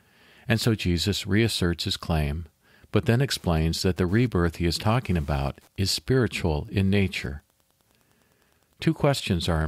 and so Jesus reasserts his claim but then explains that the rebirth he is talking about is spiritual in nature. Two questions are in